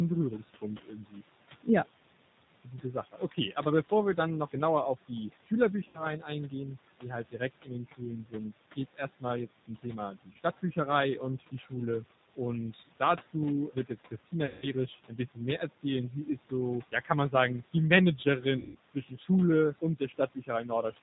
einen Berührungspunkt irgendwie. Ja, eine gute Sache. Okay, aber bevor wir dann noch genauer auf die Schülerbüchereien eingehen, die halt direkt in den Schulen sind, geht es erstmal jetzt zum Thema die Stadtbücherei und die Schule. Und dazu wird jetzt Christina Gerisch ein bisschen mehr erzählen. Sie ist so, ja, kann man sagen, die Managerin zwischen Schule und der Stadtbücherei Norderstedt